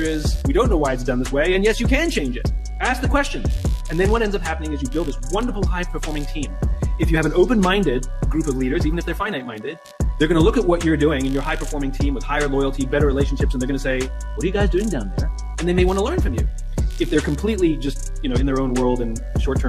is we don't know why it's done this way and yes you can change it ask the question and then what ends up happening is you build this wonderful high performing team if you have an open minded group of leaders, even if they're finite minded, they're going to look at what you're doing and your high performing team with higher loyalty, better relationships, and they're going to say, What are you guys doing down there? And they may want to learn from you. If they're completely just you know in their own world and short term